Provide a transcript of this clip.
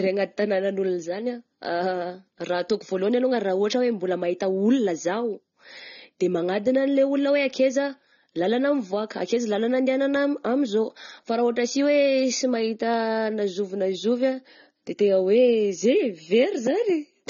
anaty tagnanan'olona zany ah raha ataoko voalohany alongany raha ohatra hoe mbola mahita olona zaho, de manadigna anle olona hoe akaiza lalana mivoàka, akaiza lalana andehanana a-amin'izao? Fa raha ohatra sy hoe sy mahita na zovy na zovy ah de tegna hoe zay eh very zagny.